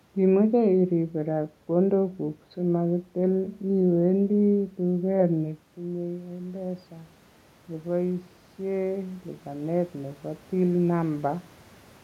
Ngimoche irip chepkondoguk asimakitil iwendi tuget netinye M-Pesa neboishen lipanet nebo till number